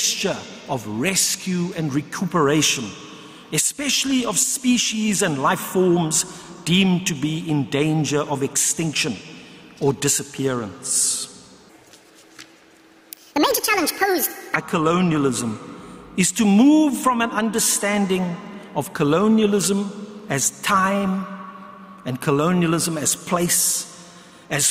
of rescue and recuperation, especially of species and life forms deemed to be in danger of extinction or disappearance. The major challenge posed by colonialism is to move from an understanding of colonialism as time and colonialism as place, as